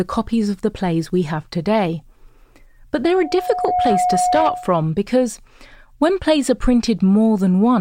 copies of the plays we have today but they're a difficult place to start from because when plays are printed more than